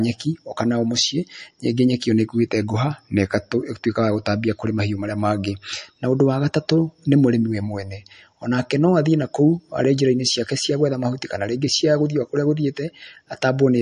nyeki oka nayo mũciĩ rĩngĩ nyeki ĩyo nĩkũĩte ngũha na ĩgatuĩka ya gũcitambia kũrĩ mahiũ marĩa mangĩ. Na ũndũ wa gatatũ nĩ mũrĩmi we mwene onake no athiĩ na kũu arĩ njĩrainĩ ciake cia gwetha mahuti kana rĩngĩ cia gũthie okũria agũthiĩte atambwo nĩ